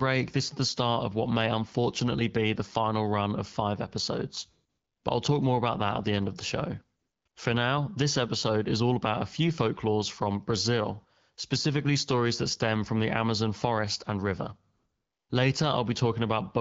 break, this is the start of what may unfortunately be the final run of five episodes, but I'll talk more about that at the end of the show. For now, this episode is all about a few folklores from Brazil, specifically stories that stem from the Amazon forest and river. Later, I'll be talking about